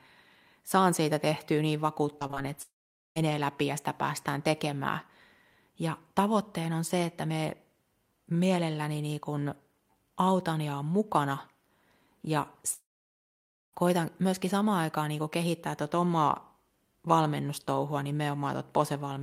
saan siitä tehtyä niin vakuuttavan, että menee läpi ja sitä päästään tekemään. Ja tavoitteena on se, että me mielelläni niin kun autan ja on mukana ja se, koitan myöskin samaan aikaan niin kehittää tuota omaa valmennustouhua, nimenomaan tuota posevalmennusta